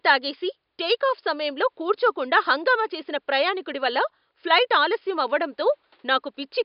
తాగేసి టేకాఫ్ సమయంలో కూర్చోకుండా హంగామా చేసిన ప్రయాణికుడి వల్ల ఫ్లైట్ ఆలస్యం అవడంతో నాకు పిచ్చి